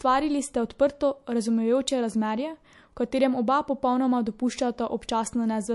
Ustvarili ste odprto, razumevajoče razmerje, v katerem oba popolnoma dopuščata občasno